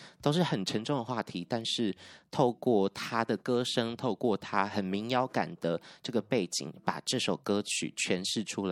都是很沉重的话题。但是透过他的歌声，透过他很民谣感的这个背景，把这首歌曲诠释出